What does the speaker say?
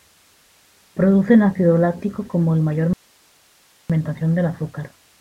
Producen ácido láctico como el mayor fermentación del azúcar.